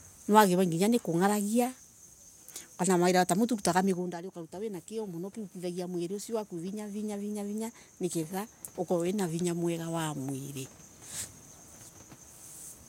niwagirire nginya kungaria ana mawira ta mauturutaga migondari ukaruta wina kio muno ukirituthagia mwili waku wira wina vinya vinya niketha ukorwe wino vinya mwega wa mwili.